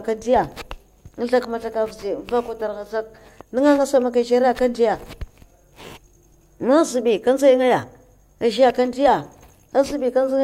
shika, ngidè kinè tsi tsavul kinè agidè, burok ashi ka kinè chè è akinè ndzay kinè abaki, kinè tsay kinè a ndiri ngaya akinè agi mè ngaya nga